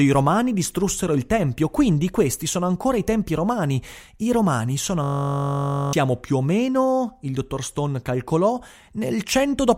i romani distrussero il Tempio, quindi questi sono ancora i tempi romani. I romani sono Siamo più o meno, il dottor Stone calcolò, nel 100